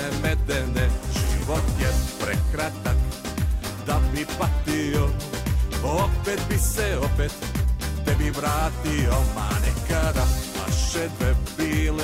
medene Život je prekratak Da bi patio opet bi se opet tebi vratio Ma nekada vaše dve bile